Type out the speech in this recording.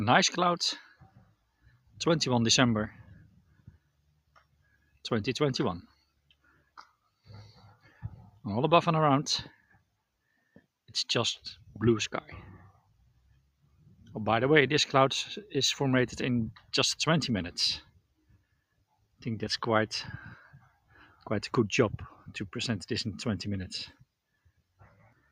nice clouds 21 December 2021 all above and around it's just blue sky oh by the way this cloud is formed in just 20 minutes I think that's quite quite a good job to present this in 20 minutes